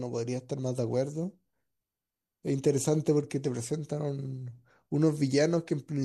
no podría estar más de acuerdo. Es interesante porque te presentan un- unos villanos que en